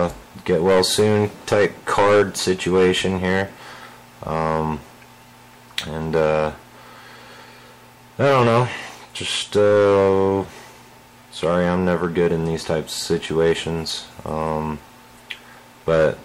get well soon type card situation here. Um, and, uh, I don't know. Just, uh, sorry, I'm never good in these types of situations. Um, but,